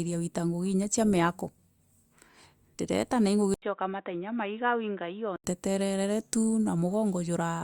kuita ngugi inya cia miako, ndireeta na i ngugi cia ukamata maiga au i ngai unteterere tu na mugongo